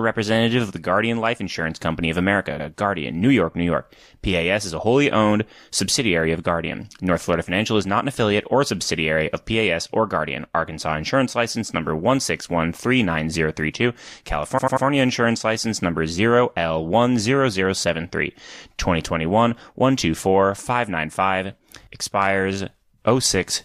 representative of the Guardian Life Insurance Company of America, Guardian, New York, New York. PAS is a wholly owned subsidiary of Guardian. North Florida Financial is not an affiliate or subsidiary of PAS or Guardian. Arkansas Insurance License number one six one three nine zero three two. California Insurance License number 0L10073, 2021 124 595, expires 0623.